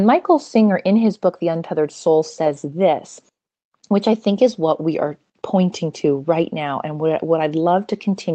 Michael Singer, in his book, The Untethered Soul, says this, which I think is what we are pointing to right now and what, what I'd love to continue